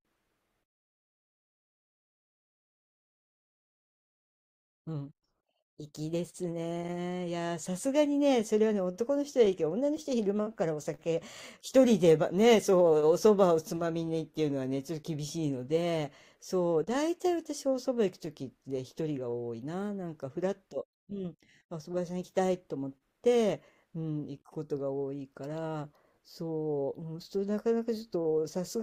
うん。粋ですね。いやー、さすがにね、それはね、男の人はいいけど、女の人は昼間からお酒、一人でばね、そう、お蕎麦をつまみにっていうのはね、ちょっと厳しいので、そう、大体私お蕎麦行く時ってね一人が多いな、なんかふらっと、うん、あお蕎麦屋さん行きたいと思って、うん、行くことが多いから、そう、うん、そうなかなかちょっと、さす